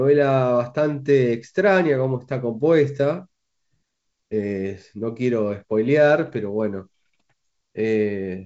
novela bastante extraña cómo está compuesta. Eh, no quiero spoilear, pero bueno. eh,